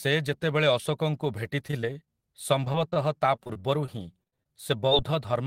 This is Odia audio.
ସେ ଯେତେବେଳେ ଅଶୋକଙ୍କୁ ଭେଟିଥିଲେ ସମ୍ଭବତଃ ତା ପୂର୍ବରୁ ହିଁ ସେ ବୌଦ୍ଧ